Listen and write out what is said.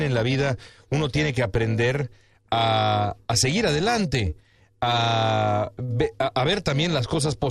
en la vida uno tiene que aprender a, seguir adelante. A, ver también las cosas